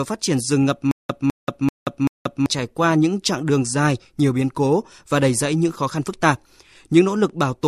phát triển rừng ngập mặn trải qua những chặng đường dài, nhiều biến cố và đầy rẫy những khó khăn phức tạp. Những nỗ lực bảo tồn